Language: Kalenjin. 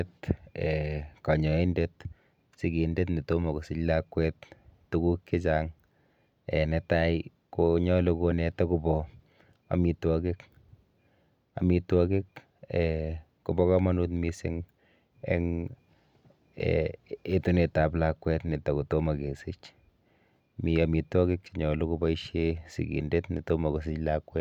um kanyoindet sikindet netomo kosich lakwet tuguk chechang um netai konyolu konet akopo aitwokik. Amitwokik um kopo komonut mising eng um etunetap lakwet netakotomo kesich. Mi amitwokik chenyolu kopoishe sikindet netomo kosich lakwet